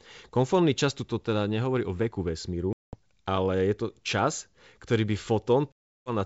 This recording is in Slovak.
Konformný čas tu to teda nehovorí o veku vesmíru, ale je to čas, ktorý by fotón na